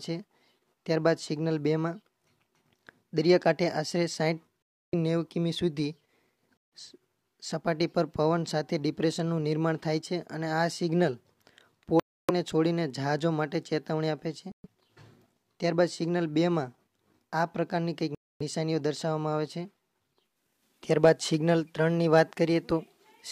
છે ત્યારબાદ સિગ્નલ બેમાં દરિયાકાંઠે આશરે સાહીઠથી નેવું કિમી સુધી સપાટી પર પવન સાથે ડિપ્રેશનનું નિર્માણ થાય છે અને આ સિગ્નલ પોર્ટને છોડીને જહાજો માટે ચેતવણી આપે છે ત્યારબાદ સિગ્નલ બેમાં આ પ્રકારની કંઈક નિશાનીઓ દર્શાવવામાં આવે છે ત્યારબાદ સિગ્નલ ત્રણની વાત કરીએ તો